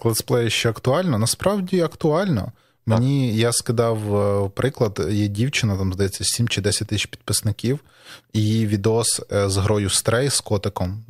летсплей ще актуально? Насправді актуально. Мені я скидав е, приклад, є дівчина, там здається, 7 чи 10 тисяч підписників. Її відос е, з грою Стрей з котиком